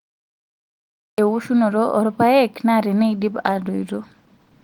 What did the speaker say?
ewoshunoto oorpaek naa teneidip atoito.